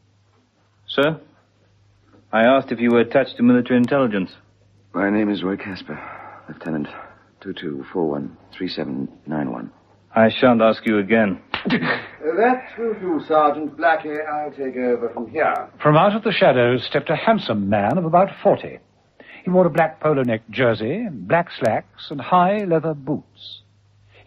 Sir? I asked if you were attached to military intelligence. My name is Roy Casper, Lieutenant 22413791. I shan't ask you again. that will do, Sergeant Blackie. I'll take over from here. From out of the shadows stepped a handsome man of about 40. He wore a black polo neck jersey, black slacks, and high leather boots.